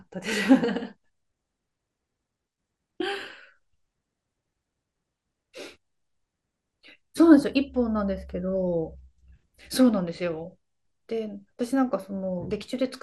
ったです。そうなんですよ、一本なんですけど、そうなんですよ。で、私なんかその劇中で使